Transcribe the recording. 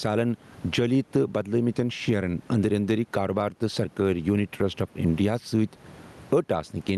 رِسالن جٲلی تہٕ بدلٲوِمٕتین شِیرن ،اندری اندری كاربار ، تہٕ سرکٲرۍ یونٹ ٹرسٹ آف انڈیا ہَس سۭتۍ ٲٹ آسنہٕ كِنۍ